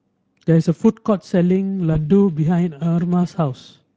there is a food court selling Ladoo behind Erma's house